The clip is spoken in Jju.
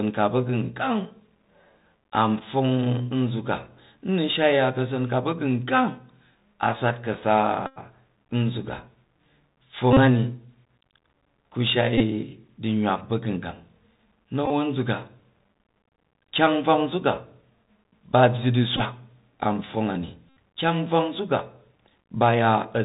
ka̱nonka ba̱gungang an pfwong nzuka, a nan shai ya ka̱ron ka ba̱gungang a swat ka̱sa nzuk a, pfwong ani ku shai du̱nywak ba̱gungang, na̱uba nzuk a kyong nbrak nzuk a, ba byyi du̱swak an pfwong a ni, kyang bvwak nzuk a ba ya a̱